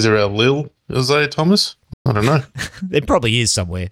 there a Lil Isiah Thomas? I don't know. it probably is somewhere.